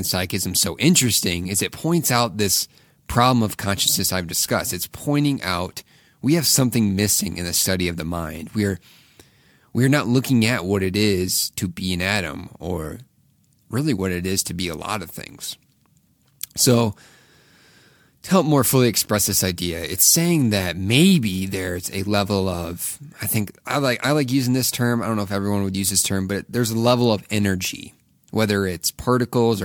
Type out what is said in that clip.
panpsychism so interesting is it points out this problem of consciousness I've discussed. It's pointing out we have something missing in the study of the mind. We are we are not looking at what it is to be an atom or really what it is to be a lot of things. So to help more fully express this idea, it's saying that maybe there's a level of I think I like I like using this term. I don't know if everyone would use this term, but there's a level of energy whether it's particles